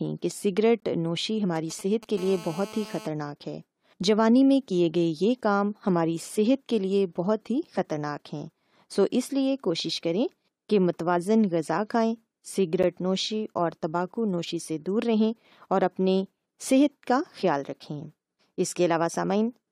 کہ سگریٹ نوشی ہماری صحت کے لیے بہت ہی خطرناک ہے جوانی میں کیے گئے یہ کام ہماری صحت کے لیے بہت ہی خطرناک ہیں سو اس لیے کوشش کریں کہ متوازن غذا کھائیں سگریٹ نوشی اور تباکو نوشی سے دور رہیں اور اپنے صحت کا خیال رکھیں اس کے علاوہ سامعین